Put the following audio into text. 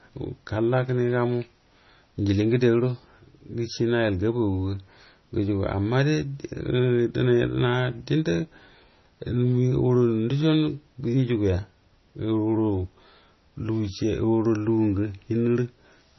halla naji gamu jile ngəde guoro gəce nayel gabo guga gujugu amma de denay yedvna huru nduco yujuga huru lugu cie huru lugu ngwə hənnvrə